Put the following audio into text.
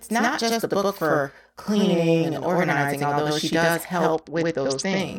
not just a book for cleaning and organizing, although she does help with those things,